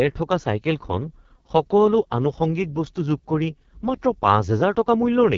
থকা চাইকেলখন সকলো আনুষঙ্গিক বস্তু যোগ কৰি মাত্ৰ ৫০০০ টকা মূল্যৰ